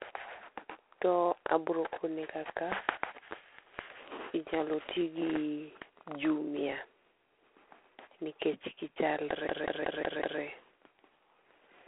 to abiro kone kaka inyalo ti gi Jumia nikech gichalre.